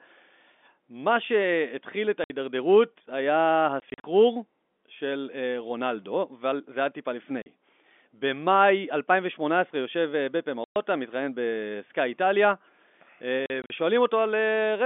מה שהתחיל את ההידרדרות היה הסחרור של אה, רונלדו, וזה היה טיפה לפני. במאי 2018 יושב אה, בפה מרוטה, מתראיין בסקאי איטליה, אה, ושואלים אותו על אה,